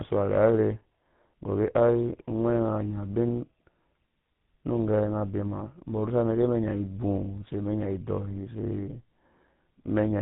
so arherha arherhe gɔr gɛ ai ngwɛ nga nya bin nu nge nga bemka mbo rusa nga gɛ mɛn nya inaa